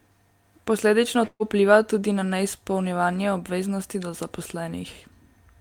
Posledično to vpliva tudi na neizpolnjevanje obveznosti do zaposlenih.